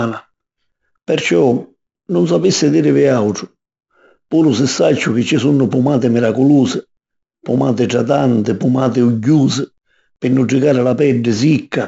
sana. Perciò nun sapissi dìrivi àutru, puru si sacciu chi ci sunnu pumati miraculusi, pumati idratanti, pumati ugghiusi pi nutricari la peddi sicca